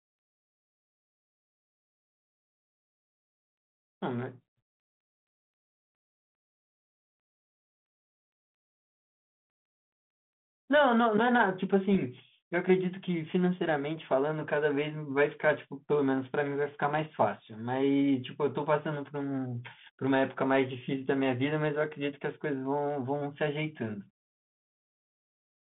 Não, né? Não, não, não é nada. Tipo assim, eu acredito que financeiramente falando, cada vez vai ficar, tipo, pelo menos pra mim vai ficar mais fácil. Mas, tipo, eu tô passando por um, por uma época mais difícil da minha vida, mas eu acredito que as coisas vão, vão se ajeitando.